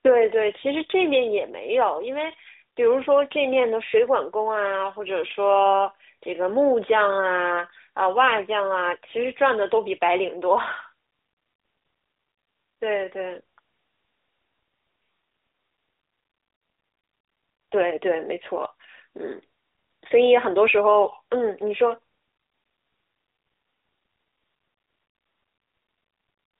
对对，其实这面也没有，因为比如说这面的水管工啊，或者说这个木匠啊、啊、瓦匠啊，其实赚的都比白领多。对对对对，没错，嗯，所以很多时候，嗯，你说，